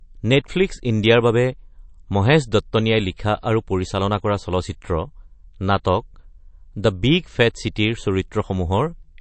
Netflix ইণ্ডিয়াৰ বাবে মহেশ দত্তনীয়ে লিখা আৰু পৰিচালনা কৰা চলচ্চিত্ৰ-নাটক দ্য বিগ ফেট চিটী ৰ চৰিত্ৰসমূহৰ